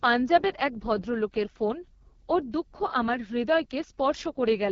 পাঞ্জাবের এক ভদ্রলোকের ফোন, ওর দুঃখ আমার হৃদয়কে স্পর্শ করে গেল।